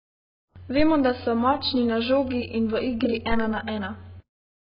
Vemo, da so močni na žogi in v igri ena na ena.